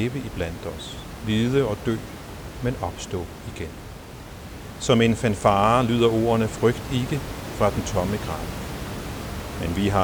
leve i blandt os, lide og dø, men opstå igen. Som en fanfare lyder ordene frygt ikke fra den tomme grav. Men vi har